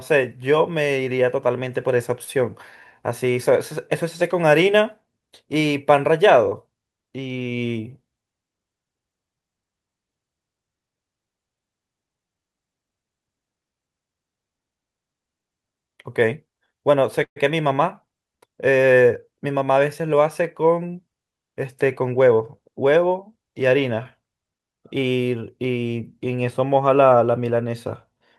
sé, yo me iría totalmente por esa opción. Así, eso, eso- eso se hace con harina y pan rallado. y Ok. Bueno, sé que mi mamá, eh, mi mamá a veces lo hace con, este, con huevo, huevo y harina. Y, y, y en eso moja la, la milanesa.